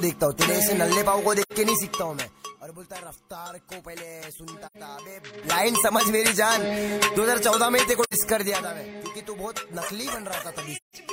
देखता हूँ तेरे ऐसे नल्ले पाव को देख के नहीं सीखता हूँ मैं और बोलता रफ्तार को पहले सुनता था अबे लाइन समझ मेरी जान 2014 में तेरे को डिस्क कर दिया था मैं क्योंकि तू बहुत नकली बन रहा था तभी